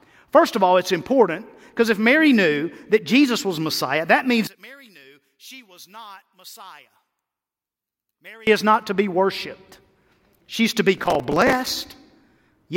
First of all, it's important because if Mary knew that Jesus was Messiah, that means that Mary knew she was not Messiah. Mary is not to be worshiped, she's to be called blessed.